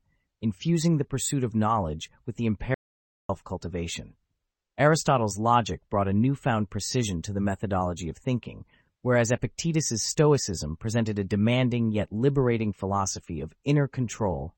infusing the pursuit of knowledge with the imperative self-cultivation. Aristotle's logic brought a newfound precision to the methodology of thinking, whereas Epictetus's Stoicism presented a demanding yet liberating philosophy of inner control